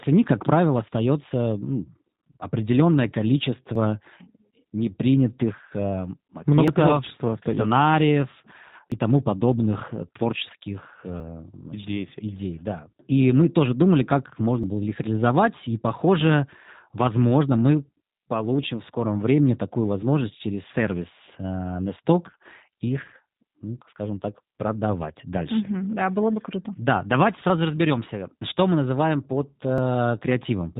них, как правило, остается ну, определенное количество непринятых э, макетов, сценариев и тому подобных э, творческих э, значит, идей, всяких. идей, да. И мы тоже думали, как можно было их реализовать, и похоже, возможно, мы получим в скором времени такую возможность через сервис э, Nestock их ну, скажем так, продавать дальше. Угу, да, было бы круто. Да, давайте сразу разберемся, что мы называем под э, креативом,